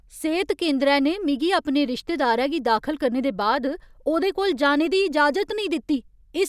सेह्त केंदरै ने मिगी अपने रिश्तेदारै गी दाखल करने दे बाद ओह्दे कोल जाने दी इजाजत नेईं दित्ती।